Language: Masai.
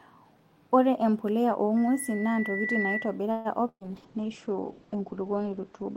Ore empuliya oo ng'wesin naa ntokitin naitobira oopeny neisho enkulukuoni rutuba.